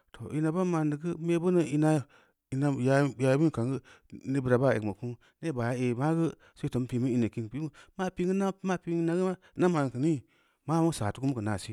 too m-a ban ma’n neu geu mu i-‘ beuneu i-na ya bīī kan geu nebbira ba egbu ku nee baaya ehh magu seto n po mu īni kin, ma pin geu, ma pī’n ma yee geu na ma’n geu mī? Maama mu saa feu keeunu mu keu naase,